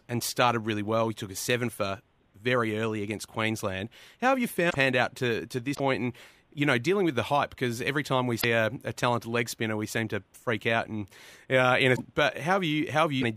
and started really well. You took a seven for very early against Queensland. How have you found panned out to to this point and you know dealing with the hype because every time we see a, a talented leg spinner we seem to freak out in uh, in but how have you how have you managed